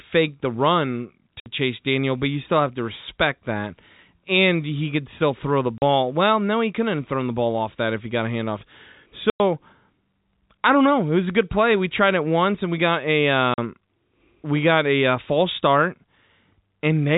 faked the run to Chase Daniel, but you still have to respect that. And he could still throw the ball. Well, no, he couldn't have thrown the ball off that if he got a handoff. So I don't know. It was a good play. We tried it once, and we got a um, we got a uh, false start. And